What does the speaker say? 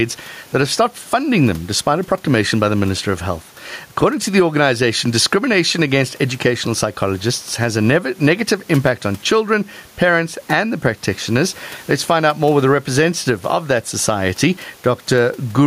aids that have stopped funding them despite a proclamation by the Minister of Health. According to the organization, discrimination against educational psychologists has a nev- negative impact on children, parents, and the practitioners. Let's find out more with a representative of that society, Dr.